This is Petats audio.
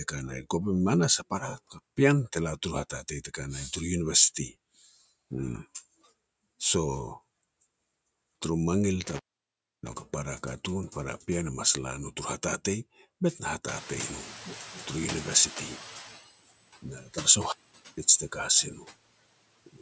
te ka na ien, kovi manas a para pean te la turu hatatei te ka na ien, turu University. So, turu mangil a para katun para pean, mas la no tur hatatei, bet na hatatei, no turu Universty, na turu sah u te ka si no,